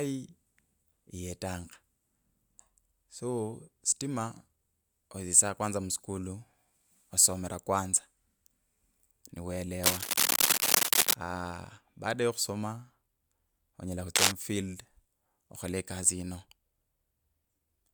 iyatanga so stima otsitsa kwanza muskuli osamera kwnza, ni walewa aah balacha yo khusoma onyela khutsya mufield okhole ekasi yino